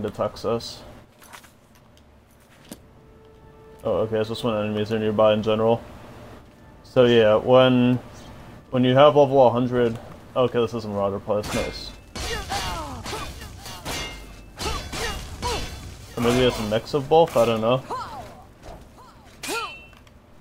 detects us. Oh, okay, it's just when enemies are nearby in general. So yeah, when when you have level 100... Okay, this isn't Roger Place, nice. Or maybe it's a mix of both, I don't know.